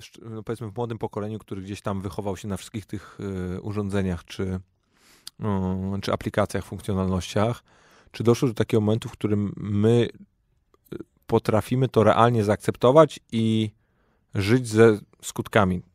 no powiedzmy w młodym pokoleniu, który gdzieś tam wychował się na wszystkich tych y, urządzeniach, czy, czy aplikacjach, funkcjonalnościach, czy doszło do takiego momentu, w którym my potrafimy to realnie zaakceptować i żyć ze skutkami